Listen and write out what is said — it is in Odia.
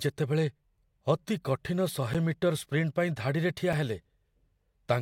ଯେତେବେଳେ ଅତି କଠିନ ୧୦୦ ମିଟର ସ୍ପ୍ରିଣ୍ଟ ପାଇଁ ଧାଡ଼ିରେ ଠିଆହେଲେ,